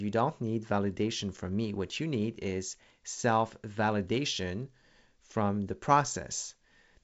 you don't need validation from me. What you need is self-validation from the process.